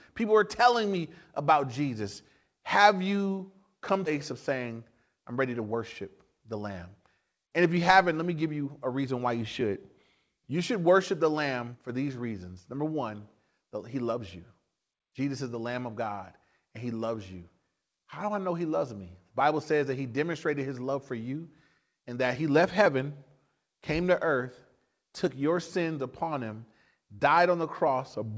People are telling me about Jesus. Have you come place of saying, I'm ready to worship the Lamb? And if you haven't, let me give you a reason why you should. You should worship the Lamb for these reasons. Number one, he loves you. Jesus is the Lamb of God, and He loves you. How do I know He loves me? The Bible says that He demonstrated His love for you and that He left heaven, came to earth, took your sins upon Him, died on the cross, a